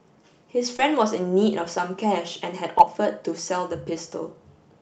his friend was in need of some cash and had offered to sell the pistol